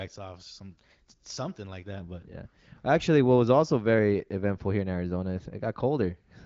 back to office some something like that, but yeah. Actually, what was also very eventful here in Arizona is it got colder.